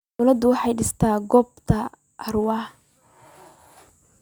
Dawladdu waxay dhistay goob taxi ee Arua.